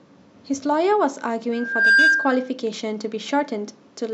his lawyer was arguing for the disqualification to be shortened to